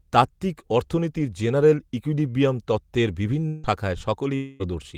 তাত্ত্বিক অর্থনীতির general equilibrium তত্ত্বের বিভিন্ন শাখায় সকলেই পারদর্শী